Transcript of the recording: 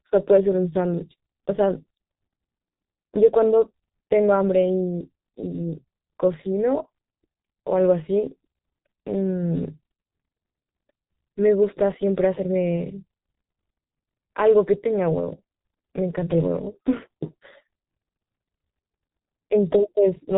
O sea, puede ser un sándwich. O sea, yo cuando tengo hambre y, y cocino o algo así, mm, me gusta siempre hacerme algo que tenga huevo. Me encanta el huevo. Entonces, no